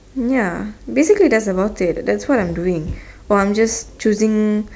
ya basically that's about it that's what I am doing while I am just choosing